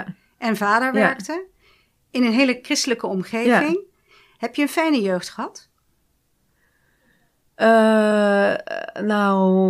en vader werkte, in een hele christelijke omgeving. Heb je een fijne jeugd gehad? nou,